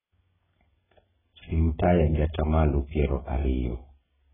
Sim taya gi atamalo piero ariyo